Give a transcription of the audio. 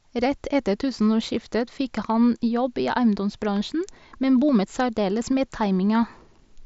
Rett etter tusenårsskiftet fikk han jobb i eiendomsbransjen - men bommet særdeles med timinga.